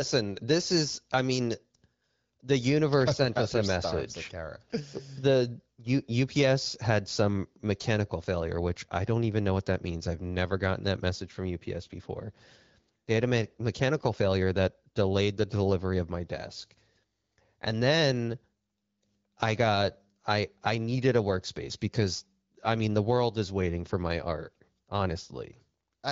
listen. This is. I mean, the universe sent us a message. The U- UPS had some mechanical failure, which I don't even know what that means. I've never gotten that message from UPS before. They had a me- mechanical failure that delayed the delivery of my desk, and then I got I I needed a workspace because I mean the world is waiting for my art. Honestly, uh,